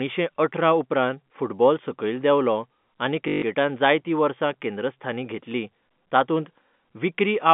अठरा उपरांत फुटबॉल सकयल देंवलो आनी क्रिकेटान जायतीं वर्सां केंद्रस्थानी घेतली, तातूंत विक्री